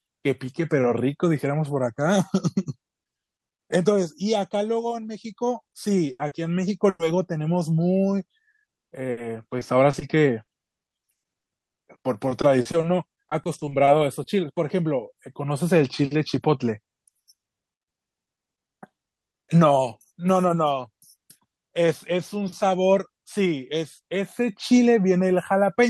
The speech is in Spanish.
que pique pero rico, dijéramos por acá. Entonces, y acá luego en México, sí, aquí en México luego tenemos muy, eh, pues ahora sí que por, por tradición, ¿no? Acostumbrado a esos chiles. Por ejemplo, ¿conoces el chile chipotle? No, no, no, no. Es, es un sabor, sí, es ese chile viene el jalapeño,